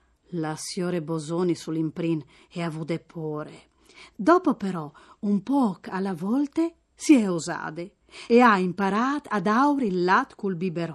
la signora Bosoni sull'imprin e avude pore. Dopo però, un poc alla volte, si è osade e ha imparato ad auri il lat col biberon.